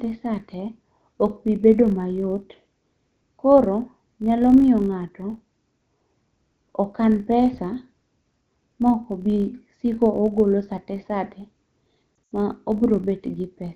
sate, okbibedo mayot. Koro nyalo miyo ngáto okan pesa maok obisiko ogolo sate sate ma obro bet gi pesa